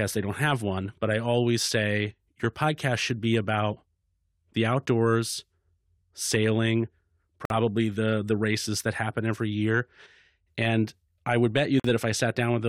they don't have one. But I always say your podcast should be about the outdoors, sailing, probably the the races that happen every year. And I would bet you that if I sat down with